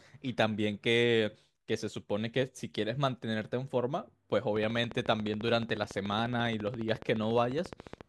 y también que, que se supone que si quieres mantenerte en forma, pues obviamente también durante la semana y los días que no vayas,